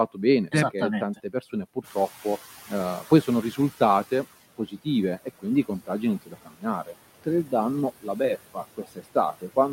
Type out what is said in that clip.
fatto bene perché tante persone purtroppo eh, poi sono risultate positive e quindi i contagi iniziano a camminare. Oltre il danno, la beffa questa estate, quando